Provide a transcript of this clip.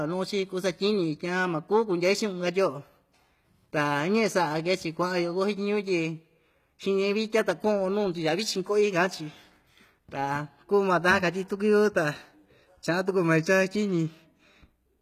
nuu‑chi kusatyiñi ityaan maku kundyai chi'un katyio ta ñe'e sa'a kee‑chi kua'an yo'o kusatyiñu tyi xiñi vitya ta ku'von nuu ndutya vichin ko'i ka'a‑chi ta kuu‑ma tan katyi tuku yu'u ta cha'an tuku mai chasatyiñi